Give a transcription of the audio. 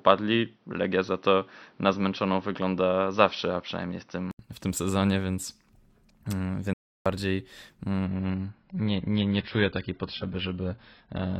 opadli. Legia za to na zmęczoną wygląda zawsze, a przynajmniej w tym, w tym sezonie, więc Mm, więc bardziej mm, nie, nie, nie czuję takiej potrzeby, żeby e,